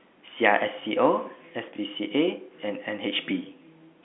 C I S C O S P C A and N H B